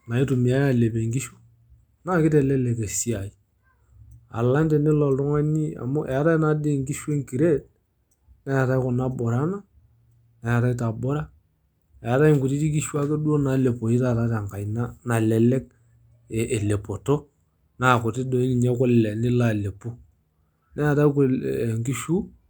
naitumiae alepie nkishu naa kitelelek esiai alang tenelo otungani amau eetae naadii nkishu enkired neetae kuna borana neetae gabura eetae nkutiti kishu akeduoo nalepoyu tenkaina elelek elepoto na kuti doi ninye kule nilo alepu .naa keku inkishu